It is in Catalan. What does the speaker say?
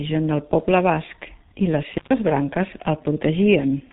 l'origen del poble basc i les seves branques el protegien.